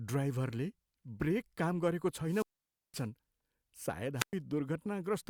ड्राइभरले ब्रेक काम गरेको छैन छन्। सायद दुर्घटनाग्रस्त